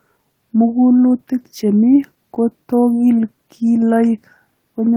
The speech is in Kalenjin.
Mugulutik chemi tokilkiloik